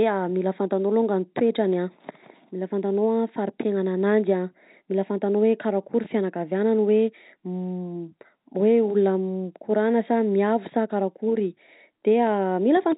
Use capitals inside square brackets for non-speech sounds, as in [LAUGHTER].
mila fantanao longany toetrany a, mila fantanao farim-piaignana ananjy a, mila fantanao hoe karakory fianakaviagnany hoe [HESITATION] hoe olona mikorana sa miavo sa karakory de mila